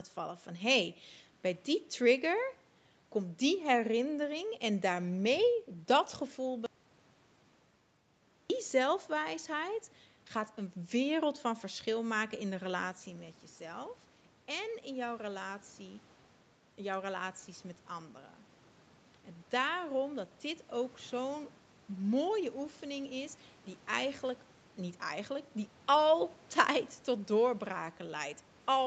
gaat vallen. Van hé, hey, bij die trigger komt die herinnering en daarmee dat gevoel bij die zelfwijsheid gaat een wereld van verschil maken in de relatie met jezelf en in jouw, relatie, jouw relaties met anderen. En daarom dat dit ook zo'n mooie oefening is die eigenlijk, niet eigenlijk, die altijd tot doorbraken leidt.